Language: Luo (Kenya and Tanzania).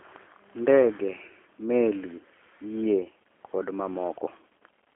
Ndege, meli, yie, kod mamoko.